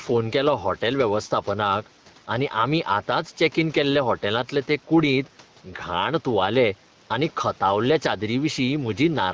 phone केलो hotel वेवस्थापनाक आनी आमी आतांच चॅक इन केल्ले हॉटेलांतले ते कुडींत घाण तुवाले आनी खतावल्ल्या चादरीं विशीं म्हजी नाराजी